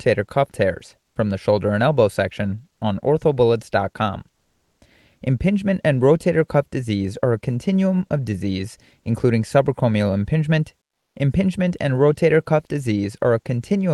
rotator cuff tears from the shoulder and elbow section on orthobullets.com. Impingement and rotator cuff disease are a continuum of disease, including subacromial impingement. Impingement and rotator cuff disease are a continuum